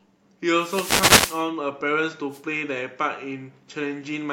he also come on a parents to play their part in changing